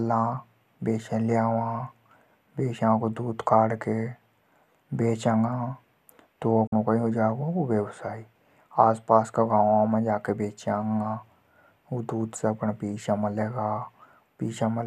व्यवसाय हे। जिसे दूध बेचबा से पैसा बनेगा। ऊ पिसा